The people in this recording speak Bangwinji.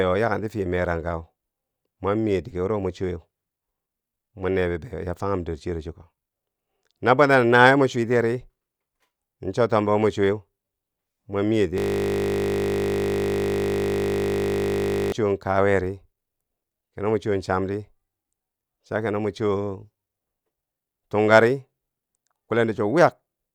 yakenti fiye meranka mo. miye dige wuro mo choweu mwi nee bibeyo yaa fanghum dor chiyero chiko, na bwentano nawiye mo chwitiyeri cho tombo mo chooweu mwa miye. tiye, choo kawiyeri keno mo choo chamdi, cha keno mo choo tungkari kulendo chuwo wiyak